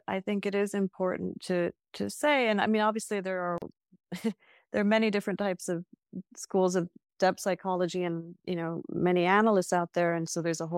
I think it is important to to say, and I mean, obviously there are there are many different types of schools of depth psychology, and you know, many analysts out there, and so there's a